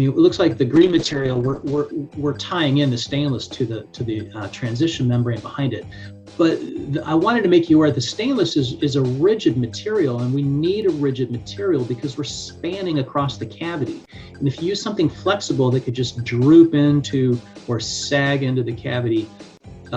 mean, it looks like the green material we're, we're, we're tying in the stainless to the to the uh, transition membrane behind it. But I wanted to make you aware the stainless is, is a rigid material, and we need a rigid material because we're spanning across the cavity. And if you use something flexible that could just droop into or sag into the cavity,